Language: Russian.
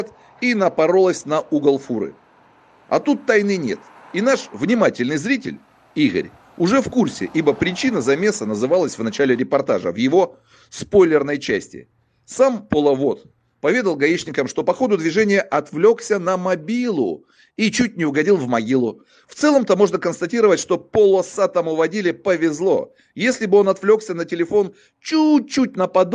и напоролась на угол фуры? А тут тайны нет. И наш внимательный зритель, Игорь, уже в курсе, ибо причина замеса называлась в начале репортажа, в его спойлерной части. Сам половод поведал гаишникам, что по ходу движения отвлекся на мобилу и чуть не угодил в могилу. В целом-то можно констатировать, что полосатому водиле повезло. Если бы он отвлекся на телефон чуть-чуть на